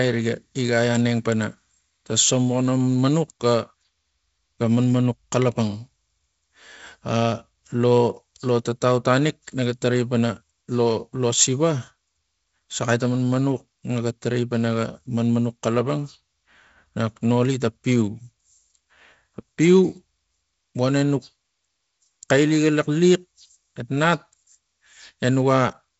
riga igai aneng pama tang sabukang manmanux ga manmanux xalapang? A le tatau tanik na ga tarai pana lo siva saxai tang manmanux naga tarai pana na ga tari pana ga manmanux xalapang nag noli tang piu. Piu voneng nuk xaili ga laxliax nat e nuga